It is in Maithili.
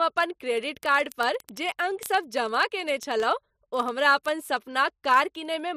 अपन क्रेडिट कार्ड पर जे अंक सब जमा कयने छलहुँ ओ हमरा अपन सपनाक कार किनइमे